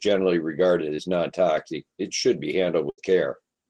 generally regarded as non-toxic, it should be handled with care.